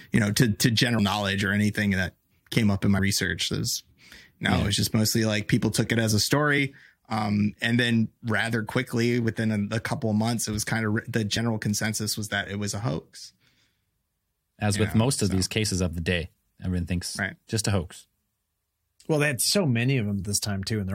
you know, to, to general knowledge or anything that came up in my research. no, yeah. it was just mostly like people took it as a story. Um, and then rather quickly, within a, a couple months, it was kind of re- the general consensus was that it was a hoax. As you with know, most of so. these cases of the day, everyone thinks right. just a hoax. Well, they had so many of them this time too, and they're